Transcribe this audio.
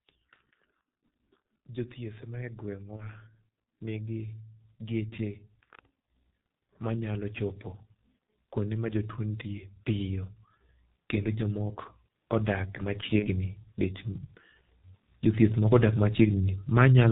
Jothieth ma e gweng'wa nigi geche ma nyalo chopo kuonde ma jotuo nitie piyo. Kendo jomok odak machiegni, jothieth mokodak machiegni manyalo